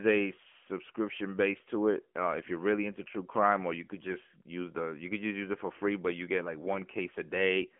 a subscription base to it. Uh, if you're really into true crime, or you could just use the you could just use it for free, but you get like one case a day,